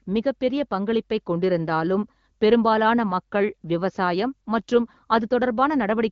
மிகப்பெரிய பங்களிப்பைக் கொண்டிருந்தாலும், பெரும்பாலான மக்கள் விவசாயம் மற்றும் அது தொடர்பான